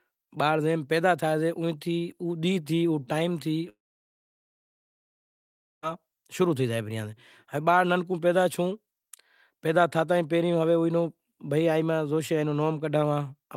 پیدا تھائے زے اوئیں تھی ڈینہں تھی شروع تھے زائیں ریں، باڑ پیدا تھے پسے نام کڈھاواں